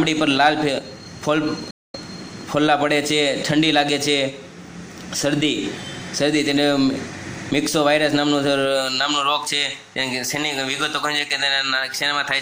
પર લાલ ફોલ ફોલ્લા પડે છે ઠંડી લાગે છે શરદી શરદી તેને મિક્સો વાયરસ નામનો નામનો રોગ છે શેની વિગતો કહે છે કે તેના શેનામાં થાય